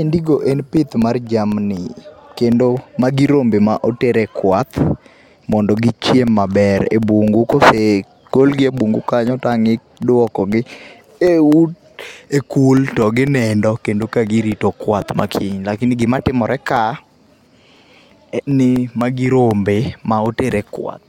Maendigo en pith mar jamni kendo magi rombe ma oter e kwath mondo gichiem maber ebungu, kose kelgi ebungu kanyo to ang' iduokogi eut ekul to ginindo ka girito kwath ma kiny. Lakini gimatimore ka en ni magi rombe ma oter e kwath.